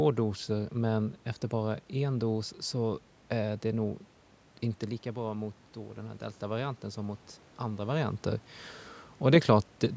doser, men efter bara en dos så Eh, det är nog inte lika bra mot då den här deltavarianten som mot andra varianter. Och det är klart, det,